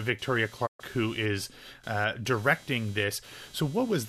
Victoria Clark, who is uh, directing this. So, what was